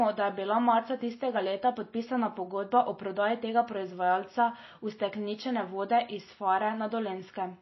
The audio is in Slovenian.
da je bila marca tistega leta podpisana pogodba o prodaji tega proizvajalca ustekleničene vode iz Fare na Dolenjskem.